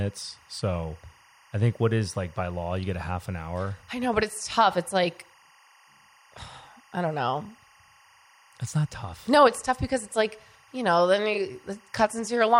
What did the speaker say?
minutes. So I think what is like by law, you get a half an hour. I know, but it's tough. It's like, I don't know. It's not tough. No, it's tough because it's like, you know, then you, it cuts into your